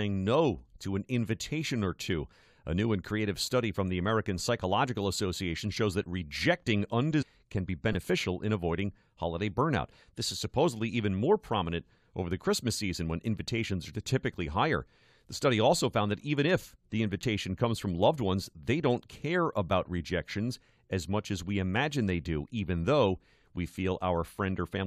saying no to an invitation or two. A new and creative study from the American Psychological Association shows that rejecting undesired can be beneficial in avoiding holiday burnout. This is supposedly even more prominent over the Christmas season when invitations are typically higher. The study also found that even if the invitation comes from loved ones, they don't care about rejections as much as we imagine they do, even though we feel our friend or family